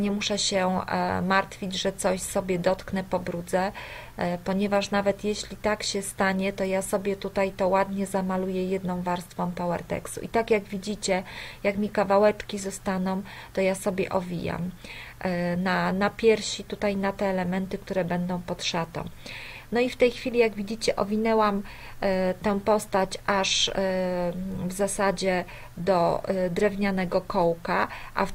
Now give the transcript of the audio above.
nie muszę się martwić, że coś sobie dotknę, pobrudzę, ponieważ nawet jeśli tak się stanie, to ja sobie tutaj to ładnie zamaluję jedną warstwą Powertexu. I tak jak widzicie, jak mi kawałeczki zostaną, to ja sobie owijam na, na piersi tutaj na te elementy, które będą pod szatą. No i w tej chwili, jak widzicie, owinęłam e, tę postać aż e, w zasadzie do e, drewnianego kołka, a w